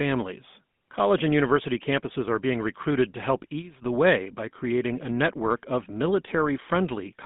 families. College and university campuses are being recruited to help ease the way by creating a network of military friendly